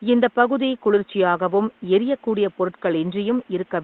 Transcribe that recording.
இந்தப் பகுதி குளிர்ச்சியாகவும், எரியக்கூடிய பொருட்களின்றியும் இருக்க